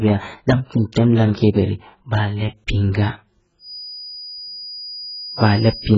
beya, da kum tem lamke beya, baah leb piin gaa, baah leb piin